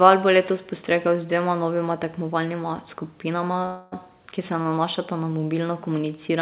bo letos postregel z dvema novima tekmovalnima skupinama, ki se nanašata na mobilno komuniciranje